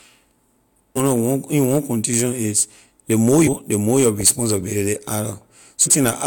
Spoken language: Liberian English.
under one in one condition is ley more grow ley more your responsibility add up so everything la